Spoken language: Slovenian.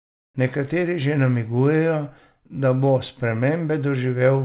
Nekateri že namigujejo, da bo spremembe doživel